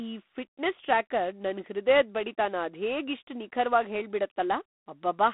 ಈ fitness tracker ನನ್ ಹೃದಯದ್ ಬಡಿತನ ಅದ್ಹೇಗ್‌ ಇಷ್ಟ್ ನಿಖರ್ವಾಗ್ ಹೇಳ್ಬಿಡತ್ತಲ! ಅಬ್ಬಬ್ಬಾ!